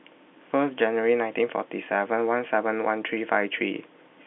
First January nineteen forty seven one seven one three five three